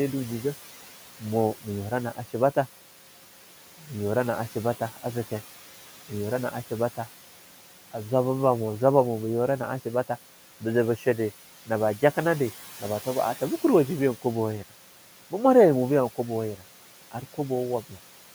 dunyi gah mu ma yurah na'a shibatha ma yura na'a shibatha a zike ma yurana'a shibatha a zwaba bamo zwaba bamu be yura na'a shibatha, ba ze ba shude naba jakina de, na ba tuwaba a, tabo kurewaje han kwabawayina, be mwarya mu ba han kobawayina, ar kwabah wa wamnah